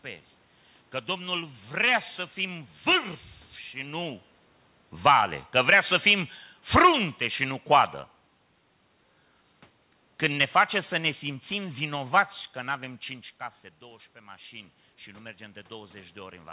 că Domnul vrea să fim vârf și nu vale, că vrea să fim frunte și nu coadă. Când ne face să ne simțim vinovați că nu avem 5 case, 12 mașini și nu mergem de 20 de ori în vacanță